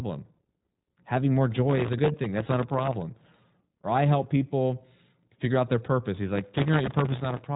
having more joy is a good thing that's not a problem or i help people figure out their purpose he's like figuring out your purpose is not a